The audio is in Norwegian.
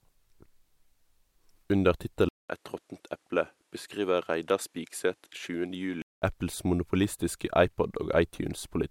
Under tittelen "Et råttent eple" beskriver Reidar Spigseth 7. juli Apples monopolistiske iPod- og iTunes-politikk.